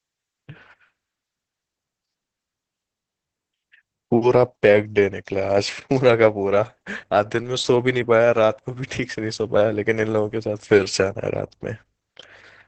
पूरा packed day निकला आज पूरा का पूरा आज दिन में सो भी नहीं पाया रात को भी ठीक से नहीं सो पाया लेकिन इन लोगों के साथ फिर से आना है रात में